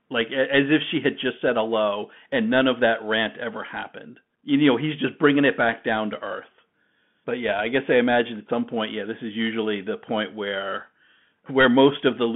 Like, as if she had just said hello and none of that rant ever happened. You know, he's just bringing it back down to earth but yeah, I guess I imagine at some point, yeah, this is usually the point where where most of the